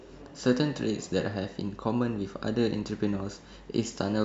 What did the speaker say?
certain traits that have had in common with other entrepreneurs is tunnel